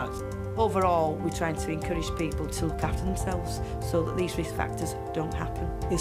Overall, we're trying to encourage people to look after themselves so that these risk factors don't happen.